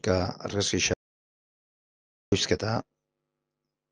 argazkiak, bikoizketa...